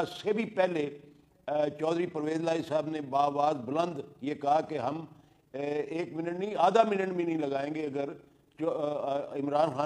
से भी पहले चौधरी परवेज लाई साहब ने बावाज बुलंद ये कहा कि हम एक मिनट नहीं आधा मिनट भी नहीं लगाएंगे अगर जो इमरान खान